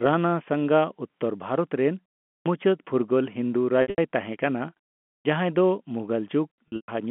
ᱨᱟᱱᱟ ᱥᱟᱝᱜᱟ ᱩᱛᱛᱚᱨ ᱵᱷᱟᱨᱚᱛ ᱨᱮᱱ ᱢᱩᱪᱟᱹᱫ ᱯᱷᱩᱨᱜᱟᱹᱞ ᱦᱤᱱᱫᱩ ᱨᱟᱡᱟᱭ ᱛᱟᱦᱮᱸᱠᱟᱱᱟ, ᱡᱟᱦᱟᱸᱭ ᱫᱚ ᱢᱩᱜᱷᱚᱞ ᱡᱩᱜᱽ ᱞᱟᱦᱟ